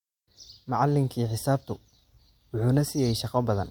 Macallinkii xisaabtu wuxuu na siiyey shaqo badan